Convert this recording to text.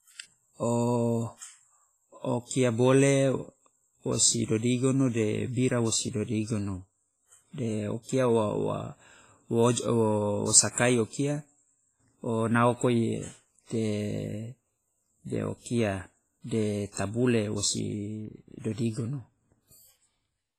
kia bole si dodi igono de bira wo si dodi igono. De o kia wa sakai wo kia naoko i de o kia tabule wo si dodi igono